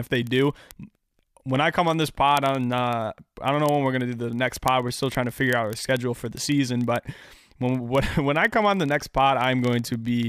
if they do, when I come on this pod on uh, I don't know when we're gonna do the next pod. We're still trying to figure out our schedule for the season, but when when I come on the next pod, I'm going to be